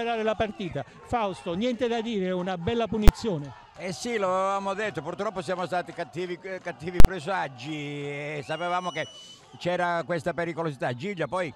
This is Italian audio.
la partita. Fausto, niente da dire, una bella punizione. Eh sì, lo avevamo detto, purtroppo siamo stati cattivi, eh, cattivi presagi e eh, sapevamo che c'era questa pericolosità. Giglia poi